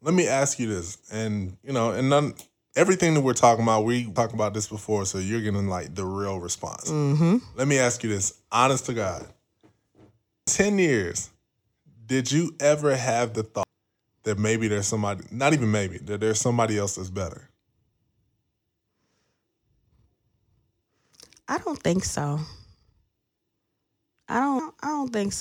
Let me ask you this, and you know, and none everything that we're talking about, we we talk about this before, so you're getting like the real response. Mm-hmm. Let me ask you this, honest to God. ten years, did you ever have the thought that maybe there's somebody, not even maybe, that there's somebody else that's better? I don't think so. I don't, don't, I don't think